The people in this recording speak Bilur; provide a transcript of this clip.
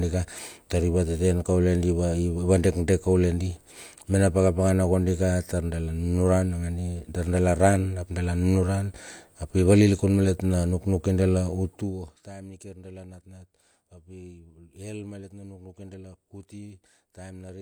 kondika tari vate ten kaule di, iva dekdek kaule di. Mena paka pakana taur dala nunuran nakandi, taur dala ran ap dala nunuran ap i valilikunn malet na nuknuki dala utua a taem nikiar dala natnat ap i el malet na nuknuki dala kuti taem narit